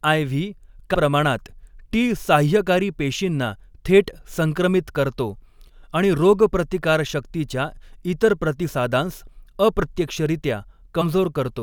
I. V प्रमाणात T साह्यकारी पेशींना थेट संक्रमित करतो आणि रोगप्रतिकारशक्तीच्या इतर प्रतिसादांस अप्रत्यक्षरित्या कमजोर करतो.